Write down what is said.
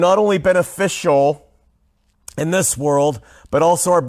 not only beneficial in this world, but also are